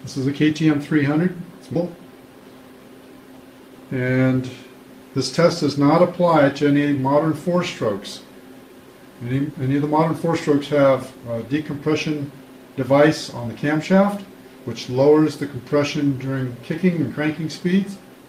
This is a KTM 300. It's my mule. And this test does not apply to any modern four-strokes. Any, any, of the modern four-strokes have a decompression device on the camshaft which lowers the compression during kicking and cranking speeds.